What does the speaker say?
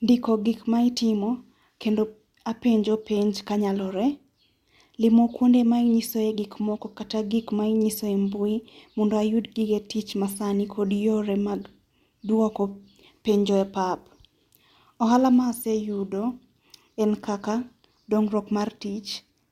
Ndiko gik ma itimo kendo apenjo penj ka nyalore, limo kuonde ma inyiso e mbui mondo ayud gige tich ma sani kod yore mag duoko penjo e pap. Ohala ma aseyudo en kaka dongruok mar tich,